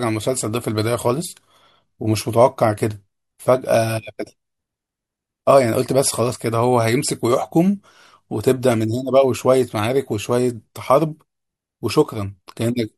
على المسلسل ده في البدايه خالص ومش متوقع كده فجاه اه يعني قلت بس خلاص كده هو هيمسك ويحكم وتبدا من هنا بقى وشويه معارك وشويه حرب وشكرا كانك